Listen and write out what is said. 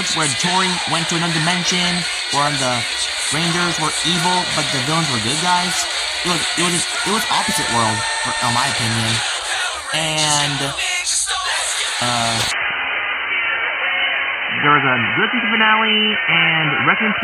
where Tori went to another dimension, where the Rangers were evil, but the villains were good guys. It was it was just, it was opposite world, for, in my opinion. And uh, there was a good season finale, and rest in